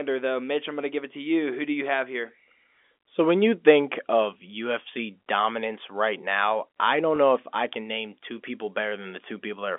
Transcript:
though. Mitch, I'm going to give it to you. Who do you have here? So, when you think of UFC dominance right now, I don't know if I can name two people better than the two people that are